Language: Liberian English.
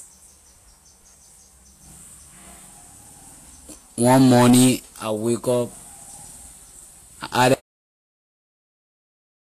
one morning I wake up I act like